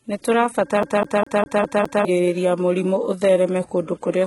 nĩ tũrabatara kũgirĩrĩria mũrimũ ũthereme kũndũ kũrĩa